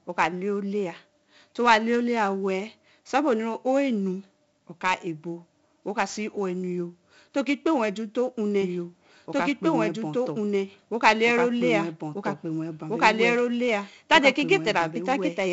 To wa lai olai wel sabē urɛnu oka ɛbo we ka si urnu yō nteke gbeweh juū nte-uni uka kpewe ba-otor woka laiolai wo ka kpewel ben bo ɛwel. Nte-ke gater lari